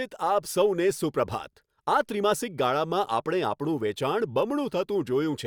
આપ સૌને સુપ્રભાત. આ ત્રિમાસિક ગાળામાં આપણે આપણું વેચાણ બમણું થતું જોયું